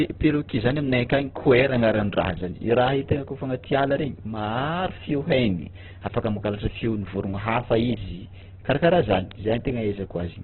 perroquet zany aminay akagny koera agnaran-draha zany, i raha io tegna kaofa agnaty ala regny maro feo haigny, afaka mangalatra feon'ny vôrogno hafa izy karakaraha zany, zay ny tegna ahaizako azy.